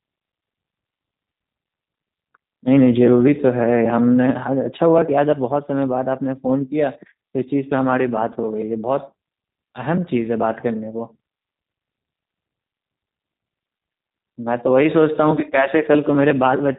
नहीं नहीं जरूरी तो है हमने आज अच्छा हुआ कि आज आप बहुत समय बाद आपने फोन किया तो इस चीज पे हमारी बात हो गई ये बहुत अहम चीज है बात करने को मैं तो वही सोचता हूँ कि कैसे कल को मेरे बाल बच्चे